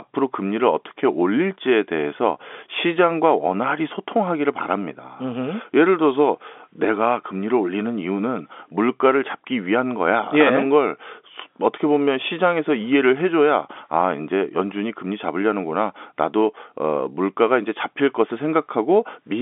앞으로 금리를 어떻게 올릴지에 대해서 시장과 원활히 소통하기를 바랍니다. 음흠. 예를 들어서 내가 금리를 올리는 이유는 물가를 잡기 위한 거야라는 예. 걸 어떻게 보면 시장에서 이해를 해줘야 아 이제 연준이 금리 잡으려는구나 나도 어 물가가 이제 잡힐 것을 생각하고 미리